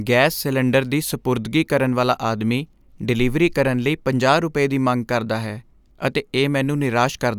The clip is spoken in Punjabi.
ਗੈਸ ਸਿਲੰਡਰ ਦੀ ਸਪੁਰਦਗੀ ਕਰਨ ਵਾਲਾ ਆਦਮੀ ਡਿਲੀਵਰੀ ਕਰਨ ਲਈ 50 ਰੁਪਏ ਦੀ ਮੰਗ ਕਰਦਾ ਹੈ ਅਤੇ ਇਹ ਮੈਨੂੰ ਨਿਰਾਸ਼ ਕਰਦਾ